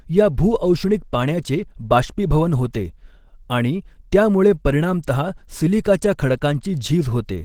या भूऔष्णिक पाण्याचे बाष्पीभवन होते आणि त्यामुळे परिणामतः सिलीकाच्या खडकांची झीज होते.